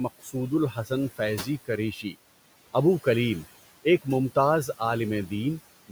مقصود الحسن فيضي کریشی، ابو كليم، ایک ممتاز عالم دین،